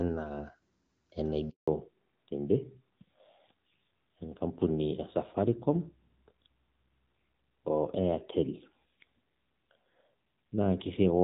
ana enaigero tende, enkapuni esafaricom o airtel na kiriwaa